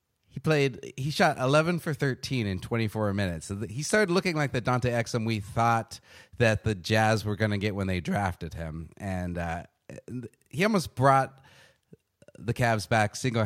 he played he shot 11 for 13 in 24 minutes so he started looking like the dante exum we thought that the jazz were going to get when they drafted him and uh, he almost brought the Cavs back